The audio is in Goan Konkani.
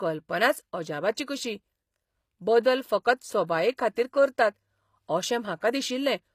कल्पनाच अजापाची कशी. बदल फकत सोबायेखातीर करतात अशें म्हाका दिशिल्लें,